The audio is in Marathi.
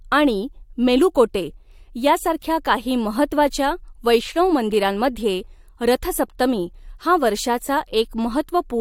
आणि मेलुकोटे यासारख्या काही महत्त्वाच्या वैष्णव मंदिरांमध्ये, रथसप्तमी हा वर्षाचा एक महत्त्वपूर्ण